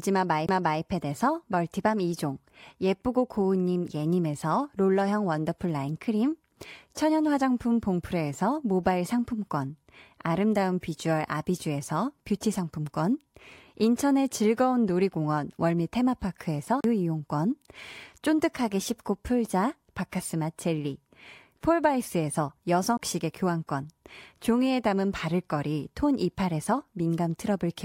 울지마 마이패드에서 멀티밤 2종, 예쁘고 고운님 예님에서 롤러형 원더풀 라인 크림, 천연 화장품 봉프레에서 모바일 상품권, 아름다운 비주얼 아비주에서 뷰티 상품권, 인천의 즐거운 놀이공원 월미 테마파크에서 자유이용권, 쫀득하게 씹고 풀자 바카스마 젤리, 폴바이스에서 여성 손목시계 교환권, 종이에 담은 바를거리 톤 이팔에서 민감 트러블 케어